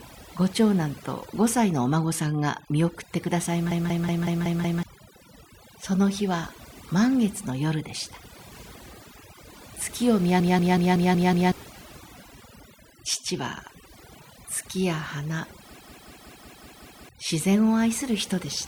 ご長男と5歳のお孫さんが見送ってくださいまその日は満月の夜でした。月を見上父は月や花、自然を愛する人でし